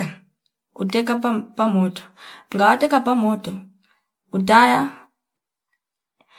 kuteka pam pamoto ngawa teka pamoto utaya